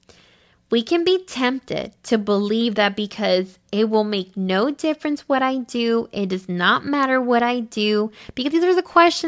we can be tempted to believe that because it will make no difference what I do, it does not matter what I do, because these are the questions